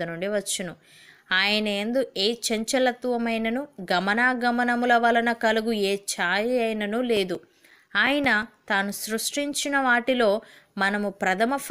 నుండి వచ్చును ఆయన ఎందు ఏ చంచలత్వమైనను గమనాగమనముల వలన కలుగు ఏ ఛాయ అయినను లేదు ఆయన తాను సృష్టించిన వాటిలో మనము ప్రథమ